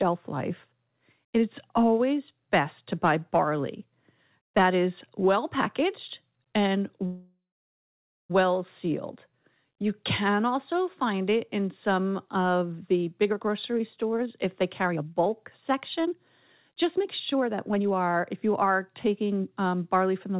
shelf life, it's always best to buy barley that is well packaged and well sealed. You can also find it in some of the bigger grocery stores if they carry a bulk section just make sure that when you are, if you are taking um, barley from the